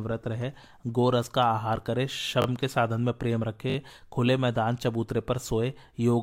निवृत्त रहे गोर रस का आहार करे शम के साधन में प्रेम रखे खुले मैदान चबूतरे पर सोए योग